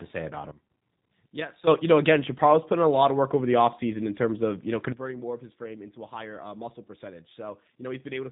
to say about him. Yeah, so you know, again, Chaparro's put in a lot of work over the offseason in terms of you know converting more of his frame into a higher uh, muscle percentage. So you know he's been able to